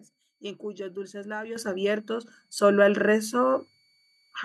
y en cuyos dulces labios abiertos solo el rezo